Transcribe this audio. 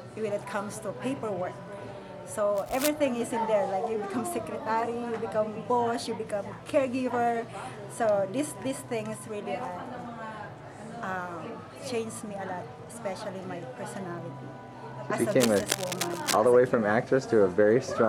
when it comes to paperwork. So everything is in there. Like you become secretary, you become boss, you become caregiver. So these thing things really uh, um, changed me a lot, especially my personality. as became a businesswoman. A, all the way from actress to a very strong